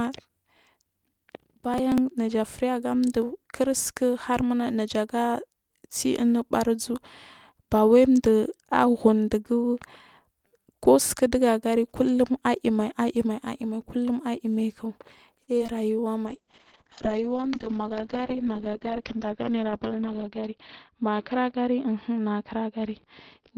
bayan naja pre agan ɗuu usrku hermuna naja ga si inu ɓar uzu bawai hum vuga kulum aimai aimai aimai aimaii k aiy rayuwamai, rayuwan duu maga gari nagagari dkindagene abur nega gari mega kikragari uhun naga kiragari